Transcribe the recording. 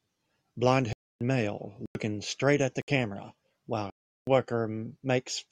Blondhaired male looking straight at the camera while coworker makes